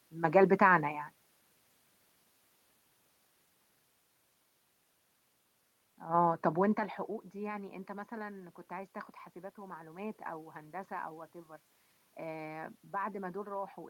للمجال بتاعنا يعني اه طب وانت الحقوق دي يعني انت مثلا كنت عايز تاخد حاسبات ومعلومات او هندسة او وات ايفر آه بعد ما دول راحوا